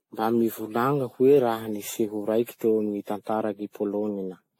Mba mivolagna hoe raha-niseho raiky teo amy gny tantaran'i Polonina?